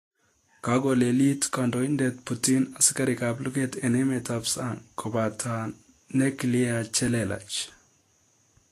Kakoleliit Kandoindet Putin Asikarik ap luget eng emeet ap sang kopataa nikilia chelelach